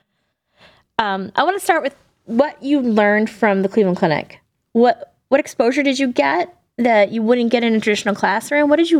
Um, I want to start with what you learned from the Cleveland Clinic. What what exposure did you get that you wouldn't get in a traditional classroom? What did you